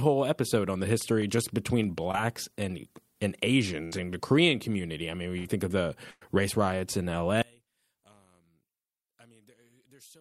whole episode on the history just between blacks and and Asians and the Korean community. I mean, when you think of the race riots in L.A. Um, I mean, there, there's so many different